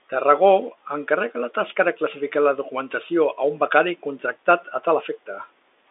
Tarragó, encarrega la tasca de classificar la documentació a un becari contractat a tal efecte.